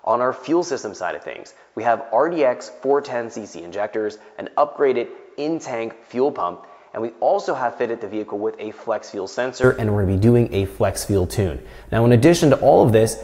On our fuel system side of things, we have RDX 410cc injectors, an upgraded in-tank fuel pump, and we also have fitted the vehicle with a flex fuel sensor and we're gonna be doing a flex fuel tune. Now, in addition to all of this,